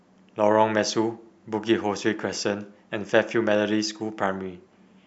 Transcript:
Lorong Mesu Bukit Ho Swee Crescent and Fairfield Methodist School Primary